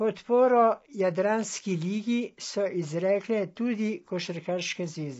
Podporo jadranski ligi so izrekle tudi košarkarske zveze.